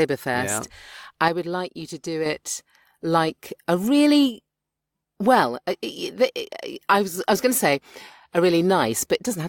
Shocktoberfest. Yeah. I would like you to do it like a really, well, uh, I was, I was going to say a really nice, but it doesn't have